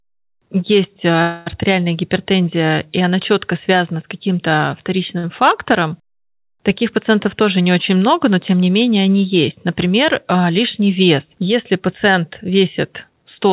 есть артериальная гипертензия, и она четко связана с каким-то вторичным фактором, Таких пациентов тоже не очень много, но тем не менее они есть. Например, а, лишний вес. Если пациент весит